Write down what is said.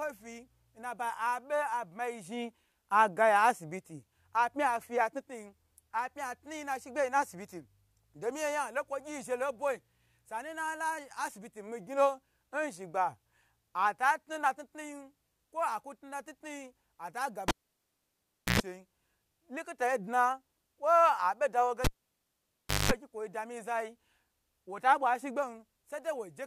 ho fiyi nabai aba abmayi zhni agayi asibiti apmi afiya kna knu yi apmi a knu yi na shigbe yi na asibiti domi oyan la kwa gyi yi zhe la nbwe sanu na le asibiti mi gni lo n zhm gba ata tnu na tnu tnu yi kwo akwa tnu na tnu tnu yi ata gaba chei, likita ndna kwo wo abedawa gyi kwoda mi na za yi wata bwa shigben sai dei wo je